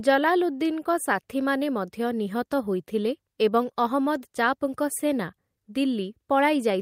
ଜଲାଲୁଦ୍ଦିନ୍‌ଙ୍କ ସାଥୀମାନେ ମଧ୍ୟ ନିହତ ହୋଇଥିଲେ ଏବଂ ଅହମ୍ମଦ୍‌ ଚାପ୍‌ଙ୍କ ସେନା ଦିଲ୍ଲୀ ପଳାଇ